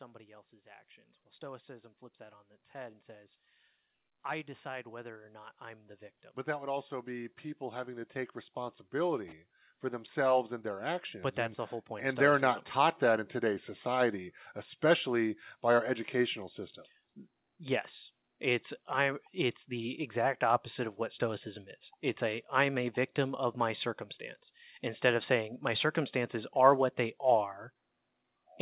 somebody else's actions. Well, Stoicism flips that on its head and says, I decide whether or not I'm the victim. But that would also be people having to take responsibility for themselves and their actions. But that's and, the whole point. And they're not taught that in today's society, especially by our educational system. Yes. It's I it's the exact opposite of what stoicism is. It's a I'm a victim of my circumstance instead of saying my circumstances are what they are